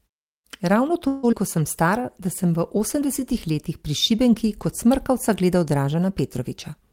Ravno toliko sem star, da sem v osemdesetih letih pri Šibenki kot smrkavca gledal Dražena Petrovića.